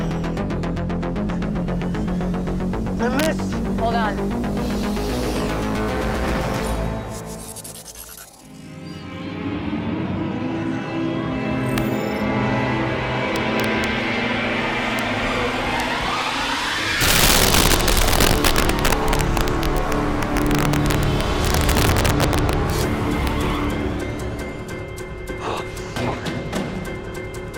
And this. Hold on.